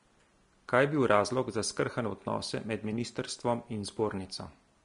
Kaj je bil razlog za skrhane odnose med ministrstvom in zbornico?